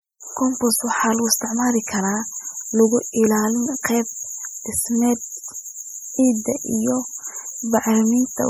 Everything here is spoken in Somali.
Compost waxaa loo isticmaali karaa in lagu ilaaliyo qaab dhismeedka ciidda iyo bacriminta